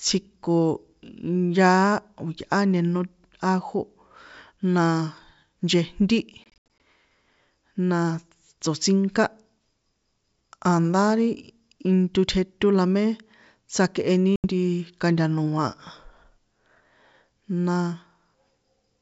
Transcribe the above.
tsjiko, yaá o̱ yꞌá ñeno ajo, na nchejnti, na tso̱tsinká, a̱ndá ri into tjeto la mé tsjakꞌeni nti ka̱nta̱noa, na,